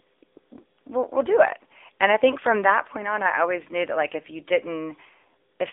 we'll, we'll do it. And I think from that point on, I always knew that like if you didn't if